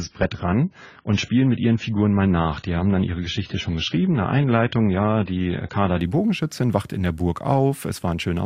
Brett ran und spielen mit ihren Figuren mal nach. Die haben dann ihre Geschichte schon geschrieben, eine Einleitung, ja, die Kada, die Bogenschützin, wacht in der Burg auf, es war ein schöner